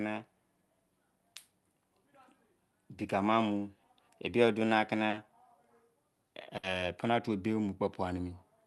akini bike ama mu e bi yo duo n'akini pina otu ebe omu kpọ pua emi